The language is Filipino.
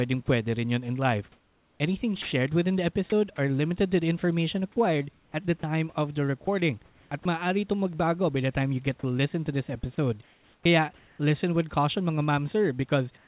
pwedeng pwede rin yon in life. Anything shared within the episode are limited to the information acquired at the time of the recording at maaari itong magbago by the time you get to listen to this episode. Kaya listen with caution mga ma'am sir because